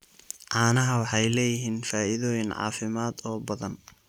Caanaha waxay leeyihiin faa'iidooyin caafimaad oo badan.